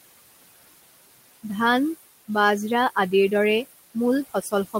ধান, বাজৰা আদিৰ দৰে মূল ফসলসমূহ